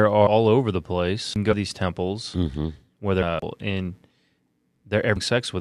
are all over the place, can go of these temples mm-hmm. where they're a and they're everyone's sex with